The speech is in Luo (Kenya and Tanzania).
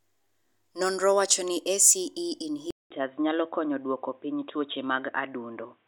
Nonro wacho ni ACE inhibitors nyalo konyo duoko piny tuoche mag adundo.